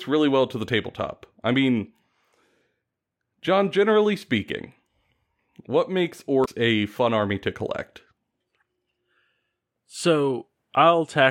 really well to the tabletop. I mean, John, generally speaking, what makes orcs a fun army to collect? So I'll tackle